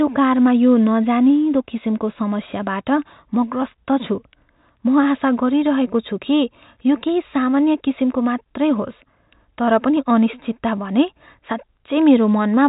कारमा यो नजानिँदो किसिमको समस्याबाट म ग्रस्त छु। म आशा गरिरहेको छु कि यो केही सामान्य किसिमको मात्रै होस्, तर पनि अनिश्चितता भने साँच्चै मेरो मनमा